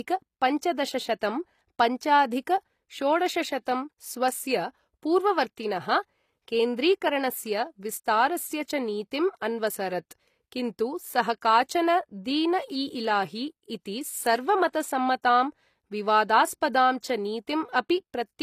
पञ्चदशशतं पञ्चाधिक षोडशशतं स्वस्य पूर्ववर्तिनः, केन्द्रीकरणस्य विस्तारस्य च नीतिम् अन्वसरत्, किन्तु सः काचन दीन इ इलाही इति सर्व मत सम्मतां, विवादास्पदां च नीतिम् अपि